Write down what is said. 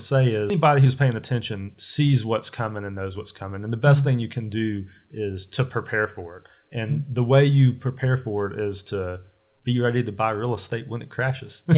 say is anybody who's paying attention sees what's coming and knows what's coming. And the best mm-hmm. thing you can do is to prepare for it. And mm-hmm. the way you prepare for it is to be ready to buy real estate when it crashes.